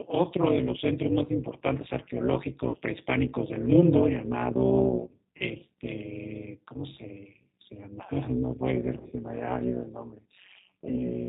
otro de los centros más importantes arqueológicos prehispánicos del mundo, llamado, este, ¿cómo se, se llama? No puede ser que se me haya ido el nombre. Eh,